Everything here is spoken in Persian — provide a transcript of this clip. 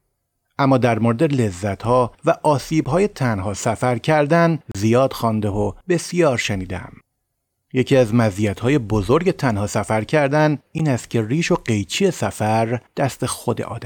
اما در مورد لذت ها و آسیب های تنها سفر کردن زیاد خوانده و بسیار شنیدم. یکی از مزیت های بزرگ تنها سفر کردن این است که ریش و قیچی سفر دست خود آدم